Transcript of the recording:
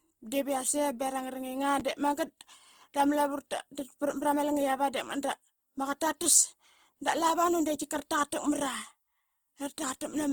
dep i ase de rang aranging aa dep mangat dama lavu raprap mara ma langiap aa dep mangat da ama qaqet tatas dap lavanu de qatika rataqatakmat aa, i rataqat akmat